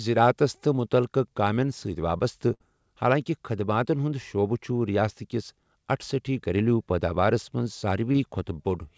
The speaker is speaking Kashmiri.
زَرٲعتس تہٕ مٗتعلقہٕ كامین سۭتۍ وابسطہٕ ، حالانٛکہِ خدماتن ہُند شعبہٕ چُھ رِیاستٕکِس اٹھ سٹی گھریلو پٲداوارس منٛز سارِوٕیہ کھۄتہٕ بوٚڈ